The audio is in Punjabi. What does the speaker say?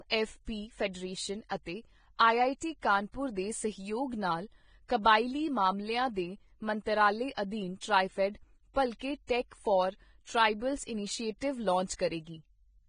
ਐੱਮਐੱਫਪੀ ਫੈਡਰੇਸ਼ਨ ਅਤੇ ਆਈਆਈਟੀ ਕਾਨਪੁਰ ਦੇ ਸਹਿਯੋਗ ਨਾਲ ਕਬਾਇਲੀ ਮਾਮਲਿਆਂ ਦੇ ਮੰਤਰਾਲੇ ਅਧੀਨ ਟ੍ਰਾਇਫੈੱਡ, ਭਲਕੇ tech for tribals initiative launch ਕਰੇਗੀ।